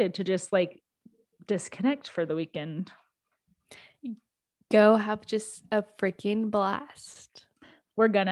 to just like disconnect for the weekend. Go have just a freaking blast we're gonna.